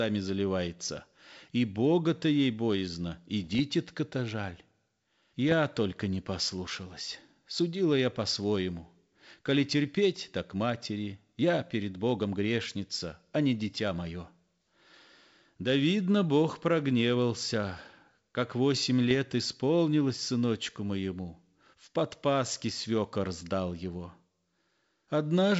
заливается. И Бога-то ей боязно, и дитятка-то жаль. Я только не послушалась. Судила я по-своему. Коли терпеть, так матери. Я перед Богом грешница, а не дитя мое. Да, видно, Бог прогневался, как восемь лет исполнилось сыночку моему, в подпаске свекор сдал его. Однажды